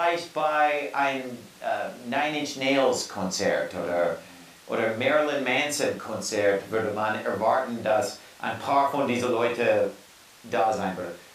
vielleicht bei einem äh, Nine Inch Nails Konzert oder mhm. Oder Marilyn Manson Konzert würde man erwarten, dass ein paar von diesen Leuten da sein würde.